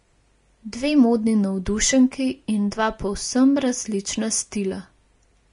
Dve modni navdušenki in dva povsem različna stila.